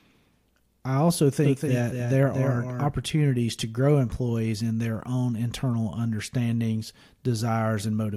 I also think that there are opportunities to grow employees in their own internal understandings, desires, and